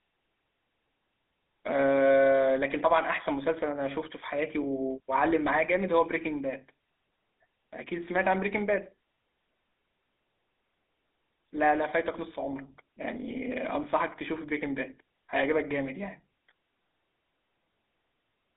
آه لكن طبعا احسن مسلسل انا شفته في حياتي و- وعلم معايا جامد هو بريكنج باد اكيد سمعت عن بريكنج باد لا لا فايتك نص عمرك يعني انصحك تشوف بريكنج باد هيعجبك جامد يعني